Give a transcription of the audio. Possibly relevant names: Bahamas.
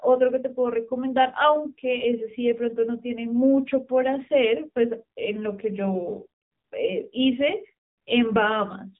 otro que te puedo recomendar, aunque ese sí de pronto no tiene mucho por hacer, pues en lo que yo eh, hice en Bahamas.